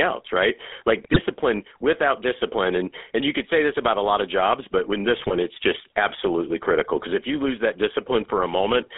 else right like discipline without discipline and and you could say this about a lot of jobs but when this one it's just absolutely critical because if you lose that discipline for a moment